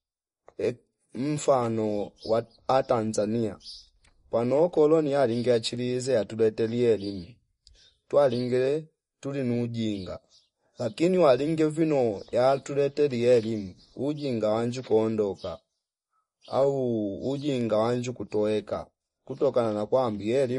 ehh mfano wa Tanzania pano okolonia linge achilizie atuletie li elimu twa lingele tuli nuu ujinga lakini walinge vino yatulete li elimu ujinga wanju kuuondoka au ujinga wanju kutoweka kutokana na kwamba mbi elimu